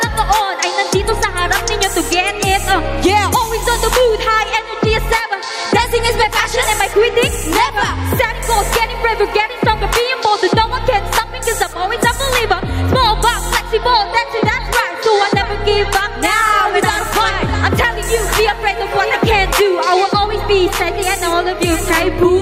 is my passion and my quitting? Never! Setting goals, getting braver, getting stronger, being bolder. No one can stop me cause I'm always a believer. Small but flexible, that's it, that's right. So I never give up now without a fight. I'm telling you, be afraid of what I can do. I will always be standing and all of you cry